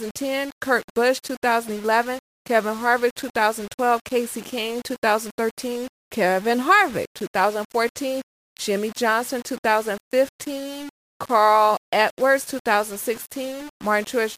2010, Kurt Busch, 2011, Kevin Harvick, 2012, Casey Kahne, 2013, Kevin Harvick, 2014, Jimmie Johnson, 2015, Carl Edwards, 2016, Martin Truex